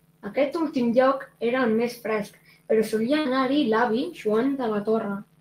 Aquest últim lloc era el més fresc, però solia anar-hi l'avi Joan de la Torre.